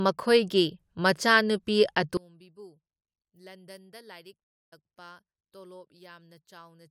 ꯃꯈꯣꯢꯒꯤ ꯃꯆꯥꯅꯨꯄꯤ ꯑꯇꯣꯝꯕꯤꯕꯨ ꯂꯟꯗꯟꯗ ꯂꯥꯢꯔꯤꯛ ꯇꯝꯂꯛꯄ ꯇꯣꯂꯣꯞ ꯌꯥꯝꯅ ꯆꯥꯎꯅ